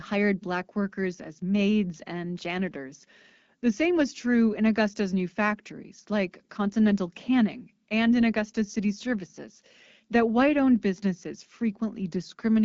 hired black workers as maids and janitors. The same was true in Augusta's new factories, like Continental Canning and in Augusta city services that white owned businesses frequently discriminated